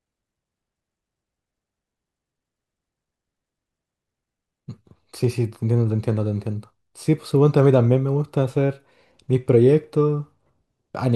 Sí, sí, te entiendo, te entiendo, te entiendo. Sí, por supuesto, a mí también me gusta hacer mis proyectos a